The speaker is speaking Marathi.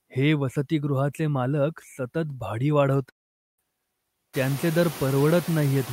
हे वसतिगृहाचे मालक सतत भाडी वाढवतायत, त्यांचे दर परवडत नाहीयेत